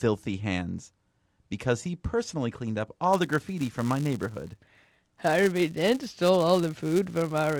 filthy hands because he personally cleaned up all the graffiti from my neighborhood. Harvey Dent stole all the food from our